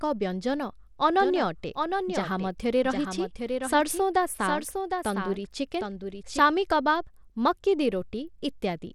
ବ୍ୟଞ୍ଜନ ଅନନ୍ୟ ଅଟେ, ଯାହା ମଧ୍ୟରେ ରହିଛି 'ସର୍‌ସୋଁ ଦା ଶାଗ୍‌', 'ତନ୍ଦୁରୀ ଚିକେନ୍‌', 'ଶାମି କବାବ୍‌', 'ମକ୍କି ଦି ରୋଟି' ଇତ୍ୟାଦି